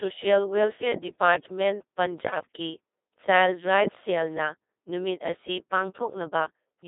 social welfare department ꯄꯟꯖꯥꯕꯀꯤ child rights ꯁꯦꯜꯅ ꯅꯨꯃꯤꯠ ꯑꯁꯤ ꯄꯥꯡꯊꯣꯛꯅꯕ